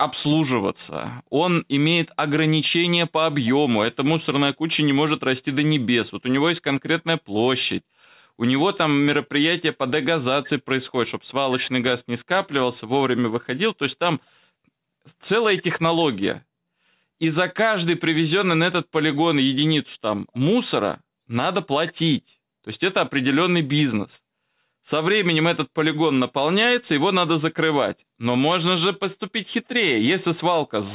обслуживаться. Он имеет ограничения по объему. Эта мусорная куча не может расти до небес. Вот у него есть конкретная площадь. У него там мероприятие по дегазации происходит, чтобы свалочный газ не скапливался, вовремя выходил. То есть там целая технология. И за каждый привезенный на этот полигон единицу там мусора надо платить. То есть это определенный бизнес. Со временем этот полигон наполняется, его надо закрывать. Но можно же поступить хитрее. Если свалка